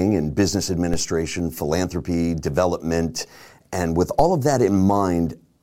and business administration, philanthropy, development, and with all of that in mind,